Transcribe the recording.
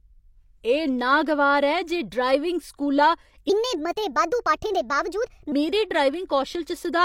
एह् नागवार ऐ जे ड्राइविंग स्कूला इन्ने मते बाद्धू पाठें दे बावजूद मेरे ड्राइविंग कौशल च सुधार